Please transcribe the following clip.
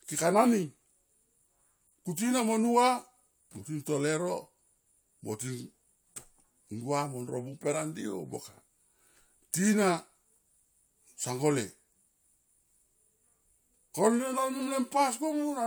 keka nani kuti na mon nu va kun ti to leuro montin gua mo ro bung per andi o boka tina sang gole ko ne lalmem ne pas komun